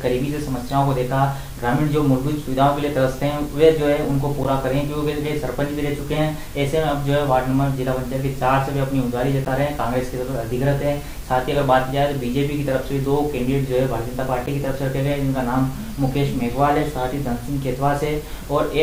करीबी से समस्याओं को देखा ग्रामीण जो मूलभूत सुविधाओं के लिए तरसते हैं वे जो है उनको पूरा करें क्योंकि वे सरपंच भी रह चुके हैं ऐसे में अब जो है वार्ड नंबर जिला पंचायत के चार से भी अपनी उम्मीदवारी जता रहे हैं कांग्रेस की तरफ अधिकृत है साथ ही अगर बात की जाए तो बीजेपी की तरफ से दो कैंडिडेट जो है भारतीय जनता पार्टी की तरफ से रखे गए जिनका नाम मुकेश मेघवाल है साथ ही धन सिंह केतवा से और